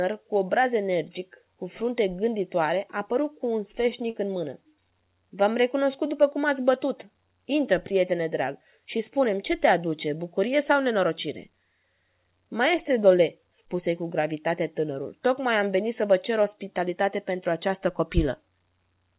cu obraz energic, cu frunte gânditoare, apărut cu un sfeșnic în mână. V-am recunoscut după cum ați bătut. Intră, prietene drag, și spunem ce te aduce, bucurie sau nenorocire. Maestre Dole, spuse cu gravitate tânărul, tocmai am venit să vă cer ospitalitate pentru această copilă.